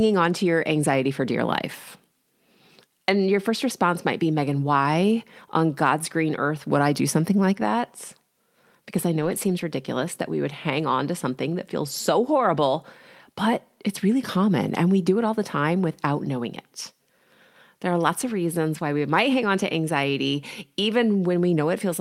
on to your anxiety for dear life? And your first response might be, Megan, why on God's green earth would I do something like that? Because I know it seems ridiculous that we would hang on to something that feels so horrible, but it's really common and we do it all the time without knowing it. There are lots of reasons why we might hang on to anxiety, even when we know it feels